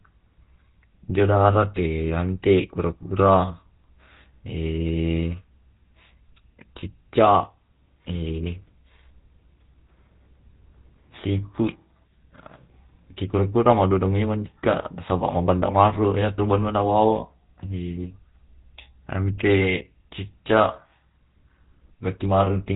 jo darat yante kura kura, cicak, siput. Ke kura kura hewanika wawa. Yamte cicak mante marung na